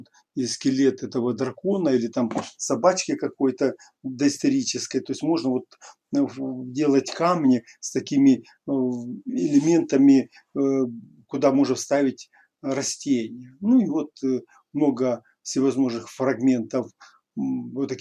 скелет этого дракона или там собачки какой-то доисторической. То есть можно вот э, делать камни с такими э, элементами, э, куда можно вставить растения. Ну и вот много всевозможных фрагментов вот